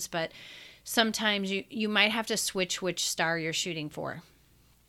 but sometimes you you might have to switch which star you're shooting for